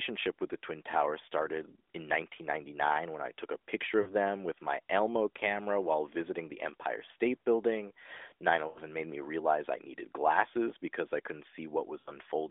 relationship with the Twin Towers started in 1999 when I took a picture them with my Elmo camera while visiting the Empire State Building. 9 11 made me realize I needed glasses because I couldn't see what was unfolding